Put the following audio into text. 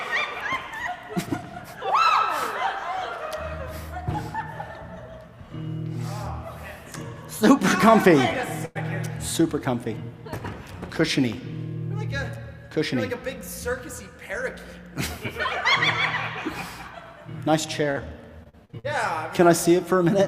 Super comfy. Super comfy. Cushiony. Cushiony. You're like a big circusy parakeet. nice chair. Yeah. I mean, Can I see it for a minute?